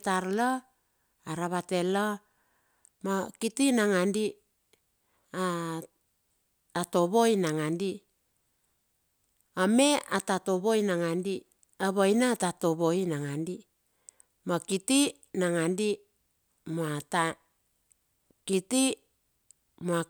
tar la. a ravate la ma kiti nangandi, a atovoi nangandi. A me a ta tovoi nangandi, a vaina a ta tovoi nagandi. Ma kiti nangandi mua ta, kiti mua